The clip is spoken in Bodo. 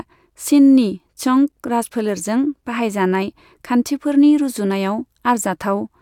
चिननि चंग राजफोलेरजों बाहायजानाय खान्थिफोरनि रुजुनायाव आरजाथाव,